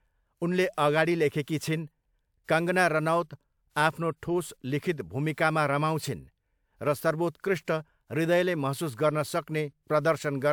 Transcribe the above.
उनले अगाडि लेखेकी छिन्, 'कङ्गना रनौत आफ्नो ठोस लिखित भूमिकामा रमाउँछिन्, र सर्वोत्कृष्ट, हृदयले महसुस गर्न सक्ने प्रदर्शन